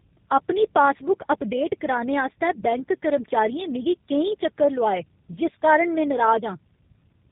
अपनी passbook update कराने आस्तै बैंक कर्मचारियें मिगी केईं चक्कर लोआए जिस कारण में नराज आं।